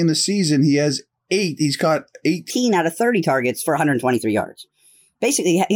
this season, he has eight. He's caught 18 out of 30 targets for 123 yards. Basically, he